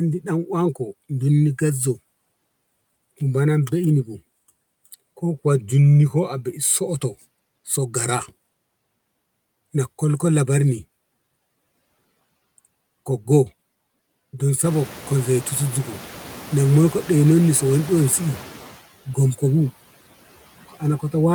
andi dan uwanko dinni gagzo ku banan beinni bu ko kuwa dunni ko a bei soto so gara na kolko labarni ka go don sabo ka zoiti zigo na molko ɗenan ni wansi gomko bu ko ana ta